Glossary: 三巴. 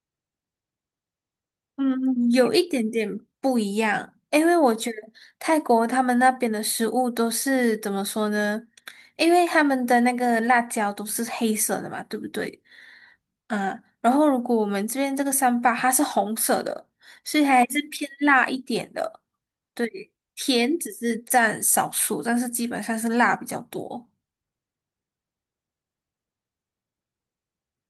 嗯，有一点点不一样，因为我觉得泰国他们那边的食物都是怎么说呢？因为他们的那个辣椒都是黑色的嘛，对不对？嗯，然后如果我们这边这个三八它是红色的，所以还是偏辣一点的。对，甜只是占少数，但是基本上是辣比较多。